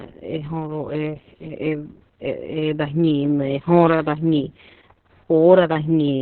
e jö ro’ e e e dse jñi jöra, dse jñi óóra e nɇɇ dsa jñi